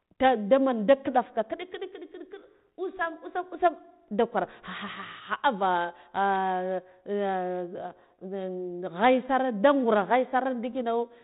ta da man de ɓiɗafka ƙiɗik ƙiɗik ƙiɗik ƙiɗik ƙiɗik usam usam wam da gwar haha haha aka ghai sar da ngura ghei sar ndicino